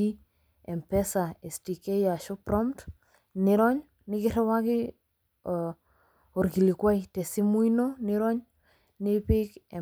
Mpesa STK ashu prompt nirony nekiriwaki orkilikuai te simu ino niirony, nipik